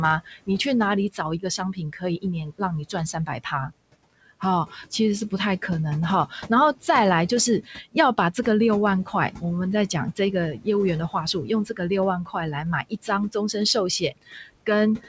吗？你去哪里找一个商品可以一年让你赚三百趴？好，其实是不太可能哈。然后再来就是要把这个六万块，我们在讲这个业务员的话术，用这个六万块来买一张终身寿险跟。